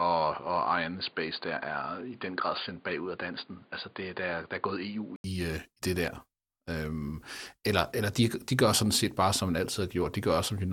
og, og Iron Space der er i den grad sendt bagud af dansen. Altså, det, der, der er gået EU i øh, det der. Øhm, eller eller de, de gør sådan set bare, som man altid har gjort. De gør også, som